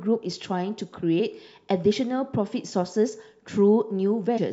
group is trying to create additional profit sources through new ventures